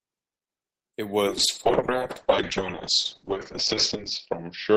It was photographed by Jonas, with assistance from